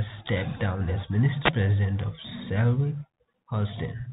since stepped down as Minister President of Schleswig-Holstein.